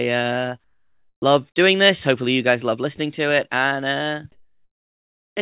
uh, love doing this. Hopefully, you guys love listening to it, and uh,